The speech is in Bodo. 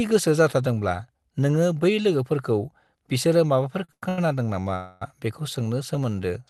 गोसो जाथारदोंब्ला, नोङो बै लोगोफोरखौ बिसोरो माबाफोर खोनादों नामा बेखौ सोंनो सोमोन्दो